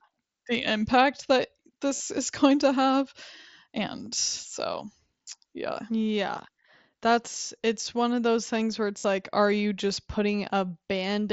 the impact that this is going to have. And so yeah. Yeah. That's it's one of those things where it's like are you just putting a band-aid